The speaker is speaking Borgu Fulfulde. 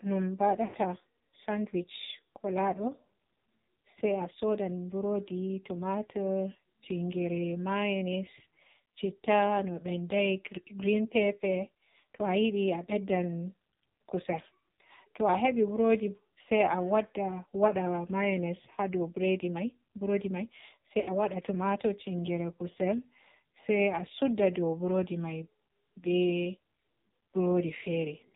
badata sanwich kalaɗo se a soodan buroodi, tumatur, tingere, moyones, citta no benday, gr-grin pepe, to a yiɗi a beddan kusel. To a hebi buroodi se a wadda waada mayones haa ɗou buredi-buroodi may se wadda tumatur, tingere kusel se a suudda ɗou buroodi may be buroodi fere.